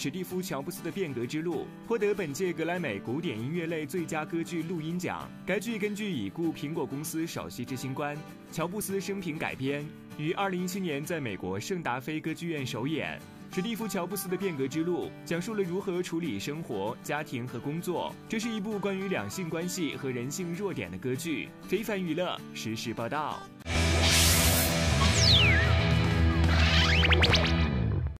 史蒂夫·乔布斯的变革之路》获得本届格莱美古典音乐类最佳歌剧录音奖。该剧根据已故苹果公司首席执行官乔布斯生平改编，于二零一七年在美国圣达菲歌剧院首演。史蒂夫·乔布斯的变革之路讲述了如何处理生活、家庭和工作。这是一部关于两性关系和人性弱点的歌剧。非凡娱乐实时报道。